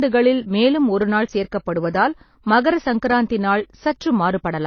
நெட்டாண்டுகளில் மேலும் ஒரு நாள் சேர்க்கப்படுவதால், மகர சங்கராந்தி நாள் சற்று மாறுபடலாம்.